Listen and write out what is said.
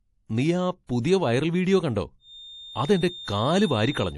നീ ആ പുതിയ വൈറൽ വീഡിയോ കണ്ടോ? അത് എന്റെ കാലു വാരിക്കളഞ്ഞു.